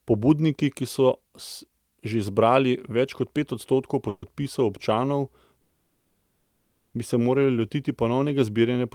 Pobudniki, ki so že zbrali več kot pet odstotkov podpisov občanov, bi se morali lotiti ponovnega zbiranja